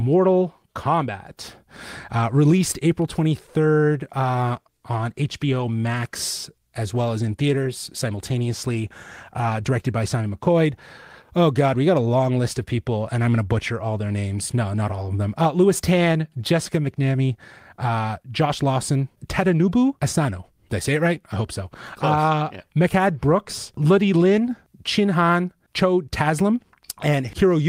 Mortal Kombat, uh, released April 23rd uh, on HBO Max as well as in theaters simultaneously, uh, directed by Simon McQuoid. Oh God, we got a long list of people, and I'm gonna butcher all their names. No, not all of them. Uh, Lewis Tan, Jessica McNamee, uh, Josh Lawson, Tadanobu Asano. Did I say it right? I hope so. Close. Uh, yeah. Brooks, Ludi Lin, Chin Han, Joe Taslim, and Hiroyuki